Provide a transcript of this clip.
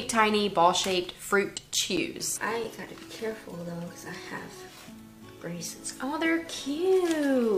tiny, ball-shaped fruit chews. I gotta be careful though, because I have braces. Oh, they're cute.